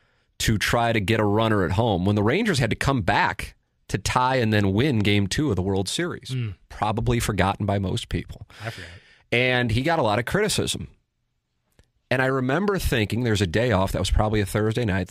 to try to get a runner at home when the Rangers had to come back to tie and then win game two of the World Series. Mm. Probably forgotten by most people. And he got a lot of criticism. And I remember thinking there's a day off, that was probably a Thursday night,